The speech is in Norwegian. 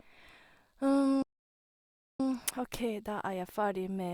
OK, da er jeg ferdig med